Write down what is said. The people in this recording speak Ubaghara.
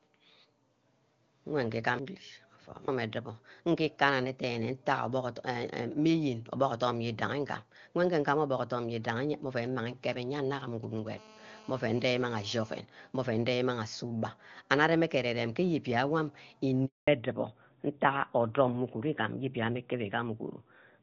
wor ngeodum osume igam irom adibor adum osume ikana edubor mmeye or biuck or dom awidaghi inga ngam ngeje obuck ordom owidaghi ngam ijeah, mmi gahe oven wor mmangi nkep ayonor ngwaham ngwed mmeh oven ndimag nsiri oven mmeh oven ndi-imag nse ugben and erei-mme keh ere-rem inep edu-bor edubor ntack odour mmeh uguru igam meh ibaha uku gam uguru.